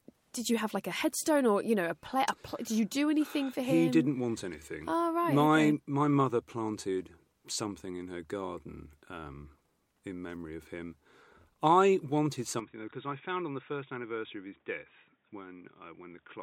did you have like a headstone or you know a play, a did you do anything for him? He didn't want anything. Oh right. My okay. my mother planted something in her garden um, in memory of him. I wanted something though because I found on the first anniversary of his death when uh, when the clock